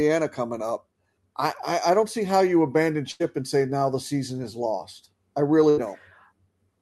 Indiana coming up, I, I, I, don't see how you abandon ship and say now the season is lost. I really don't.